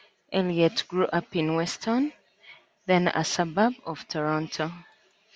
Elliot grew up in Weston, then a suburb of Toronto.